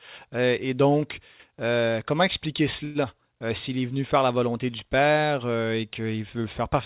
et donc, comment expliquer cela? S'il est venu faire la volonté du Père et qu'il veut faire